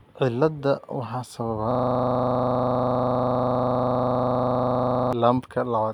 Ciladda waxaa sababa LAMPka lawad.